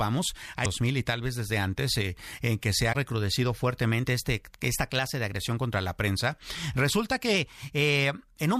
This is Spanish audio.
vamos, hay 2000 y tal vez desde antes, eh, en que se ha recrudecido fuertemente este, esta clase de agresión contra la prensa. Resulta que en un